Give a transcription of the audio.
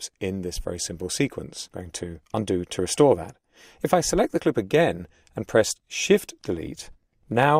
in this very simple sequence. I'm going to undo to restore that. If I select the clip again and press Shift Delete, now